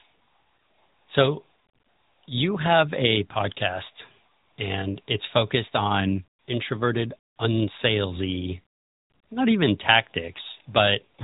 So you have a podcast and it's focused on introverted, unsalesy not even tactics, but